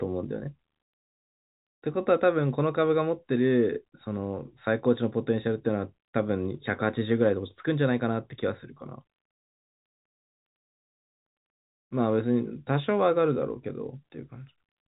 と思うんだよね。てことは多分この株が持ってる、その最高値のポテンシャルっていうのは多分180ぐらいで落ち着くんじゃないかなって気はするかな。まあ別に多少は上がるだろうけどっていう感じ。